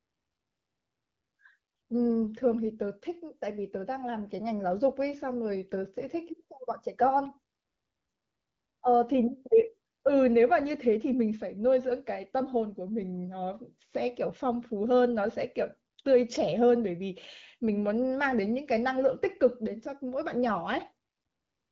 ừ, thường thì tớ thích tại vì tớ đang làm cái ngành giáo dục ấy xong rồi tớ sẽ thích bọn trẻ con Ờ thì như thế- ừ nếu mà như thế thì mình phải nuôi dưỡng cái tâm hồn của mình nó sẽ kiểu phong phú hơn, nó sẽ kiểu tươi trẻ hơn bởi vì mình muốn mang đến những cái năng lượng tích cực đến cho mỗi bạn nhỏ ấy.